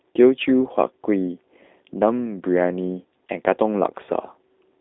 Teochew Huat Kuih Dum Briyani and Katong Laksa